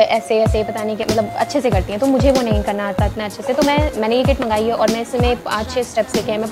ऐसे ऐसे पता नहीं क्या मतलब अच्छे से करती हैं तो मुझे वो नहीं करना आता इतना अच्छे से तो मैं मैंने ये किट मंगाई है और मैं इसमें पाँच छः स्टेप्स सीखे हैं मैं